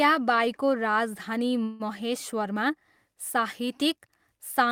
बाईको राजधानी महेश्वरमा साहित्यिक,